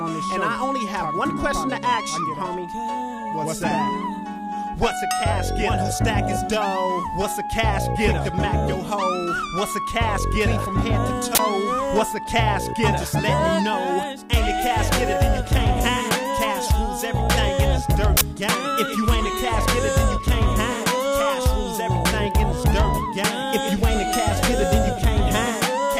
on this show. And I only have Talk one question to ask you, homie. What's, What's that? that? What's a cash getter? One stack is dough. What's a cash getter? The Mac your ho. What's a cash getter? From head to toe. What's a cash getter? Just let me know. Ain't a cash getter, then you can't hang. Cash rules everything in this dirty game. If you ain't a cash getter, then you can't hide.